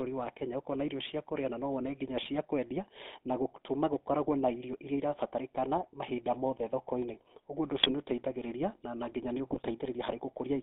bũrũri wa Kenya, ũkona irio cia kũrĩa na no wone nginya cia kwendia na gũtũmaga gũkorwo na irio iria irabatarĩkana mahinda mothe thoko-inĩ. Ũguo ũndũ ũcio nĩũteithagia na nĩũteithagĩrĩria nginya gũkũria